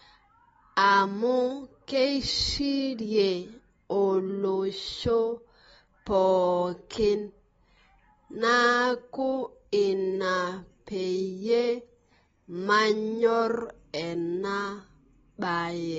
amu kieshirie olosho pookin naaku ina peyie manyor enabae